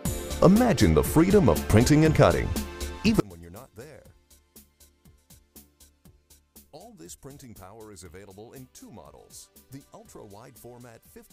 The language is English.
Imagine the freedom of printing and cutting, even when you're not there. All this printing power is available in two models, the ultra-wide format